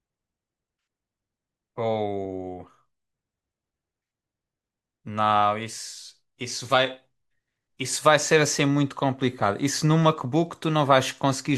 Ou. Não, isso, isso vai. Isso vai ser assim muito complicado. Isso no MacBook tu não vais conseguir